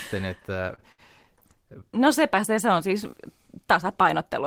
sitten, että... No sepä se, se on siis tasapainottelua